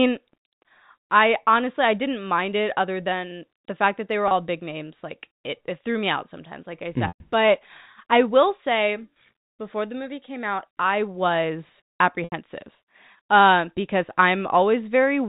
mean, I honestly I didn't mind it other than the fact that they were all big names. Like it, it threw me out sometimes, like I said. Mm. But I will say, before the movie came out, I was apprehensive uh, because I'm always very